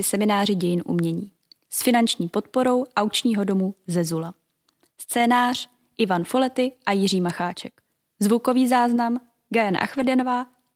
semináři dějin umění s finanční podporou aučního domu Zezula. Scénář Ivan Folety a Jiří Macháček. Zvukový záznam GN Achverdianová